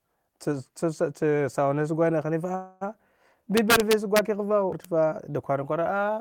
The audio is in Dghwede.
a bibar zgwa kigtivau a